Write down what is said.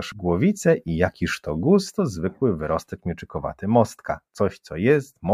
głowicę i jakiż to guz, to zwykły wyrostek mieczykowaty mostka. Coś, co jest,